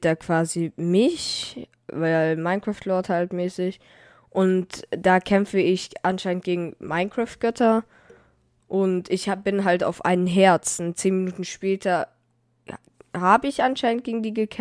da quasi mich, weil Minecraft Lord halt mäßig. Und da kämpfe ich anscheinend gegen Minecraft-Götter. Und ich hab, bin halt auf ein Herzen. Und zehn Minuten später habe ich anscheinend gegen die gekämpft